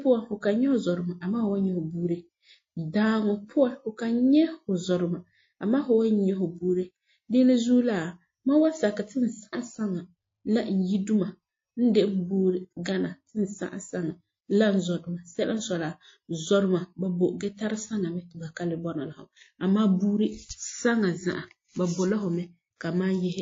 puan fu kan nyɛ fu zɔduma amaa fu wan nyɛ fu buuri, dãaŋɔ puan fu kan nyɛ fu zɔduma amaa fu wan nyɛ fu buuri, dinɛ zuo la, mam wan sakɛ ti n sagum saŋa la n yire duma n de n buuri gana n sagum saŋa la n zɔduma sɛla n sɔi la zɔduma ba boi gee tara saŋa mɛ ti ba kan le bɔna amaa buuri saŋa za'a ba boi la fu mɛ ka magelum yese